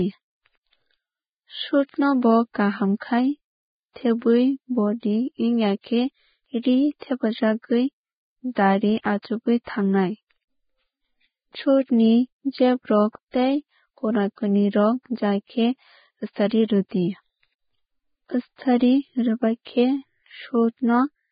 Shoot no bo kaham khai thebui bodi ongya khe ree thepjagwui dari achugwui thangnai. Shoot ni jeb rok tei kuna kuni rok jai khe staree rwudi. Staree rwbaikhe shoot no